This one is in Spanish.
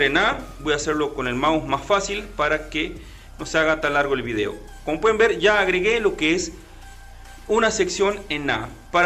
en A, voy a hacerlo con el mouse más fácil para que no se haga tan largo el video. Como pueden ver ya agregué lo que es una sección en A. Para